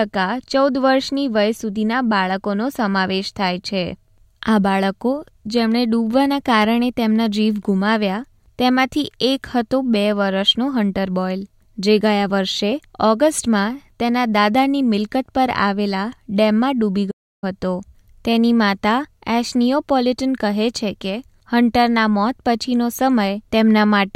ટકા ચૌદ વર્ષની વય સુધીના બાળકોનો સમાવેશ થાય છે આ બાળકો જેમણે ડૂબવાના કારણે તેમના જીવ ગુમાવ્યા તેમાંથી એક હતો બે વર્ષનો હન્ટર બોયલ જે ગયા વર્ષે ઓગસ્ટમાં તેના દાદાની મિલકત પર આવેલા ડેમમાં ડૂબી હતો તેની માતા એશ કહે છે કે હન્ટરના મોત પછીનો સમય તેમના માટે